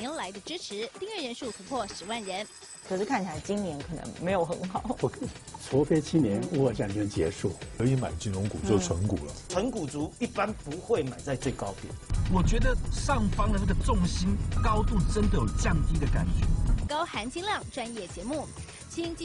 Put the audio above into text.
年来的支持，订阅人数突破十万人。可是看起来今年可能没有很好，除非今年乌尔战争结束，可以买金融股做纯股了。纯股族一般不会买在最高点，我觉得上方的那个重心高度真的有降低的感觉。高含金量专业节目，请继